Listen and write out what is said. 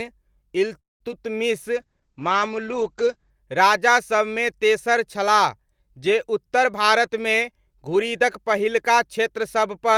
इल्तुतमिश मामलुक राजासबमे तेसर छलाह जे उत्तर भारतमे घुरिदक पहिलका क्षेत्रसबपर